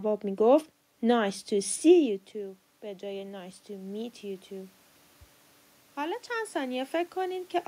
جواب میگفت nice to see you too به جای nice to meet you too حالا چند ثانیه فکر کنید که